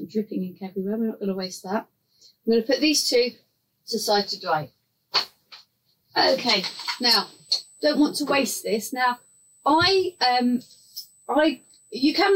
I'm dripping ink everywhere. We're not going to waste that. I'm going to put these two to side to dry. Okay. Now, don't want to waste this. Now, I, um, I, you can